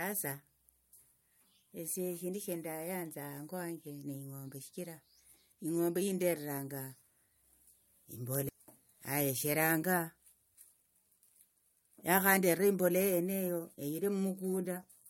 sasa esie eshindu shendayanza hango wanje ne ing'ombe shichira ing'ombe yinderanga imboleya haya sheranga yakhandera imboleya yeneyo eyire mukunda